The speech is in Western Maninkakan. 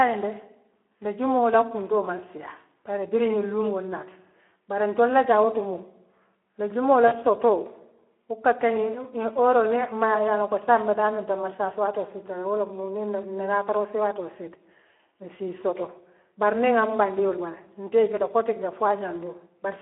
de lejumoo la kuntoo man siaa bare biriŋ luumool naati bare ntool la jaŋwooto moom lejumoo la sotoo wo ka kaňi ňiŋ ëroo niŋ maayaa loŋko saaňe mbe daami ňiŋto maressass waatoo siitala woo lemu niŋaa koroossi waatoo siitale nsii soto bare niŋ ŋaan bandi wol tumala ntee jela kotike foo aňaami doo bare